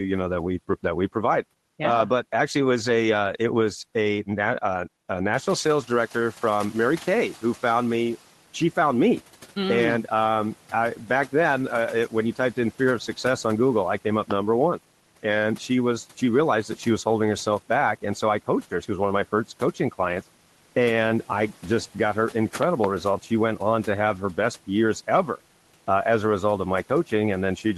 you know, that we that we provide. Yeah. Uh, but actually, it was a uh, it was a, na- uh, a, national sales director from Mary Kay who found me. She found me, mm. and um, I, back then, uh, it, when you typed in "fear of success" on Google, I came up number one. And she was, she realized that she was holding herself back. And so I coached her. She was one of my first coaching clients. And I just got her incredible results. She went on to have her best years ever uh, as a result of my coaching. And then she